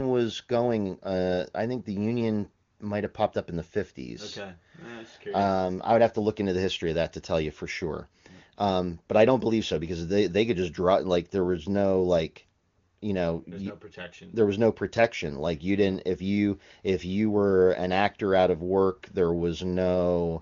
was going uh, i think the union might have popped up in the 50s okay i um, i would have to look into the history of that to tell you for sure yeah. Um, but I don't believe so because they they could just draw like there was no like you know there's you, no protection there was no protection like you didn't if you if you were an actor out of work there was no